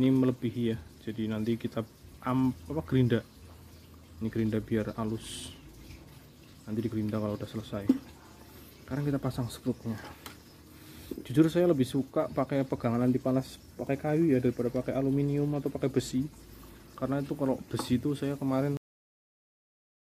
ini melebihi ya jadi nanti kita am, apa gerinda ini gerinda biar halus nanti di gerinda kalau udah selesai sekarang kita pasang skrupnya jujur saya lebih suka pakai pegangan anti panas pakai kayu ya daripada pakai aluminium atau pakai besi karena itu kalau besi itu saya kemarin